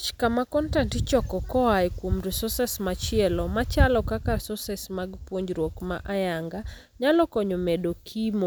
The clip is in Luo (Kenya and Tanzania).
kama kontent ichoko koaaa kuom sources machielo, machalo kaka sources mag puonjruok ma ayanga, nyalo konyo medo kimo